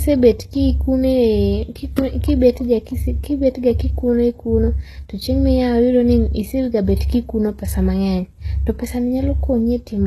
kisebet kikune, kikune, kibet ga ka ikuno ikuno to chieng’ ma iyawe iyudo ni isebet ka ikuno pesa mangeny to pesani nyalo konyi e